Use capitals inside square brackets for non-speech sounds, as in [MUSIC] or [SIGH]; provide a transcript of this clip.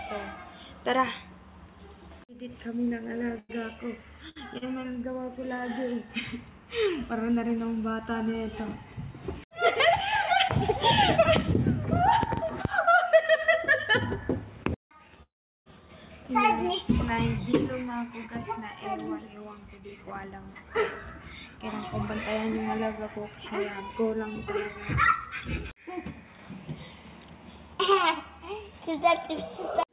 So, tara. Didit kami ng alaga ko. Yan man ang gawa ko lagi. [LAUGHS] Para na rin ang bata nito. na dilo na gugas na ewan, ewan ko, di ko alam. Kaya kung bantayan yung malaga ko, kaya go lang talaga. Sudak, [LAUGHS] sudak.